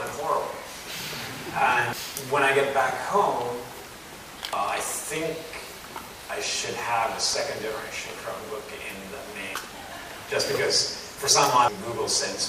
and horrible. And when I get back home, uh, I think I should have a second generation Chromebook in the mail. Just because, for some odd Google sends